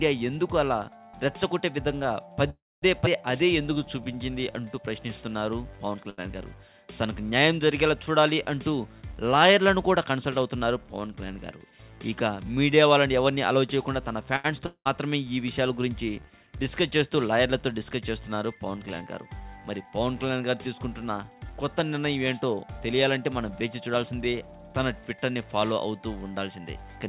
media ఎందుకు అలా రెచ్చగొట్టే విధంగా పదే పదే అదే ఎందుకు చూపించింది అంటూ ప్రశ్నిస్తున్నారు పవన్ కళ్యాణ్ గారు తనకు న్యాయం జరిగేలా చూడాలి అంటూ లాయర్లను కూడా కన్సల్ట్ అవుతున్నారు పవన్ కళ్యాణ్ గారు ఇక మీడియా వాళ్ళని ఎవరిని అలౌ చేయకుండా తన ఫ్యాన్స్తో మాత్రమే ఈ విషయాల గురించి డిస్కస్ చేస్తూ లాయర్లతో డిస్కస్ చేస్తున్నారు పవన్ కళ్యాణ్ గారు మరి పవన్ కళ్యాణ్ గారు తీసుకుంటున్న కొత్త నిర్ణయం ఏంటో తెలియాలంటే మనం వేచి చూడాల్సిందే తన ట్విట్టర్ని ఫాలో అవుతూ ఉండాల్సిందే ఇక